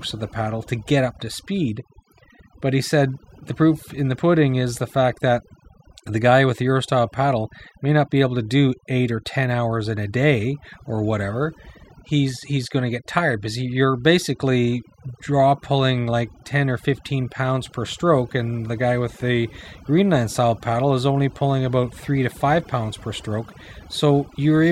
of the paddle to get up to speed. But he said the proof in the pudding is the fact that the guy with the Eurostyle paddle may not be able to do eight or 10 hours in a day or whatever. He's, he's going to get tired because you're basically draw pulling like 10 or 15 pounds per stroke and the guy with the greenland style paddle is only pulling about 3 to 5 pounds per stroke so you're